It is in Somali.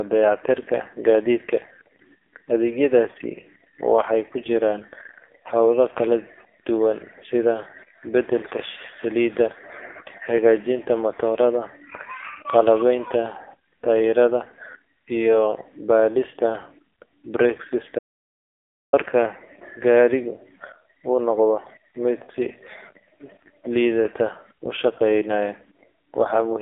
dayactirka gaadiidka. Adeegyadaasi waxay ku jiraan hawlo kala duwan sida beddelka saliidda, hagaajinta matoorada, qalabaynta taayirrada, iyo baadhista brake system. Marka gaari uu noqdo mid si liidata u shaqaynaya, waxaa